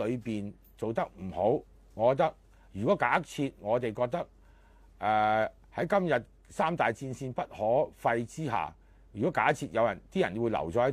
邊做得唔好，我覺得如果假設我哋覺得誒喺今日三大戰線不可廢之下，如果假設有人啲人會留咗喺